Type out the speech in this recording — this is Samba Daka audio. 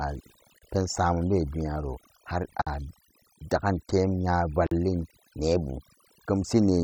a pensamenbe duniyaro har'a dagontem nya vallin nebu kemsine